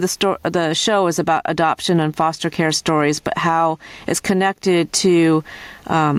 the, sto- the show is about adoption and foster care stories, but how it's connected to. Um,